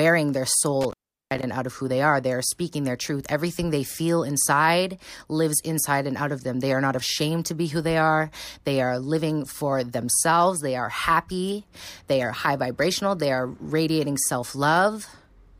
wearing their soul and out of who they are. They are speaking their truth. Everything they feel inside lives inside and out of them. They are not ashamed to be who they are. They are living for themselves. They are happy. They are high vibrational. They are radiating self love